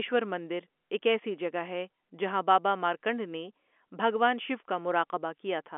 مندر ایک ایسی جگہ ہے جہاں بابا مارکنڈ نے بھگوان شیو کا مراقبہ کیا تھا۔